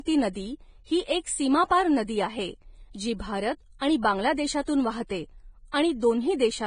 नदी ही एक सीमापार नदी आहे जी भारत आणि बांगलादेशातून वाहते आणि दोन्ही